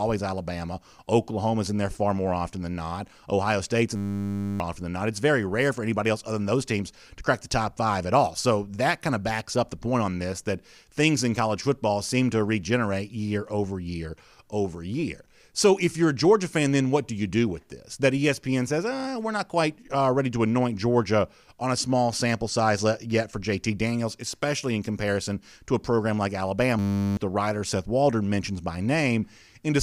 always Alabama. Oklahoma's in there far more often than not. Ohio State's in often than not. It's very rare for anybody else other than those teams to crack the top five at all. So that kind of backs up the point on this that things in college football seem to regenerate year over year over year. So if you're a Georgia fan, then what do you do with this? That ESPN says, ah, we're not quite uh, ready to anoint Georgia on a small sample size yet for JT Daniels, especially in comparison to a program like Alabama, the writer Seth Walder mentions by name in